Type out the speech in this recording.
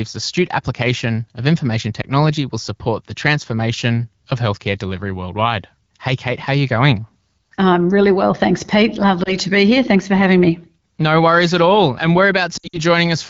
astute application of information technology will support the transformation of healthcare delivery worldwide. Hey, Kate, how are you going? I'm um, really well, thanks, Pete. Lovely to be here. Thanks for having me. No worries at all. And whereabouts are you joining us